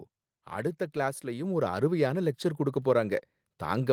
அடுத்த கிளாஸ்லயும் ஓரு அறுவையான லெக்ச்சர் குடுக்கப் போறாங்க, தாங்க